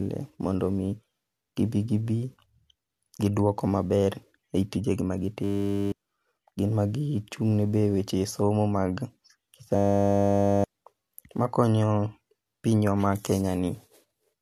mondo omi gibi gibi gidwoko maber ei tijegi magitimo. Gin magichung'ne be e weche somo mag kisayansia, makonyo pinywa ma Kenyani,e